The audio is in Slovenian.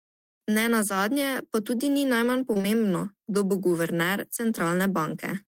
Ne nazadnje pa tudi ni najmanj pomembno, kdo bo guverner centralne banke.